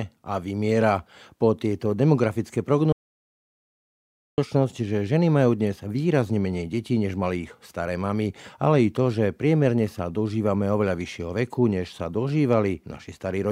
a vymiera. Po tieto demografické prognózy skutočnosť, že ženy majú dnes výrazne menej detí, než malých staré mamy, ale i to, že priemerne sa dožívame oveľa vyššieho veku veku, než sa dožívali naši starí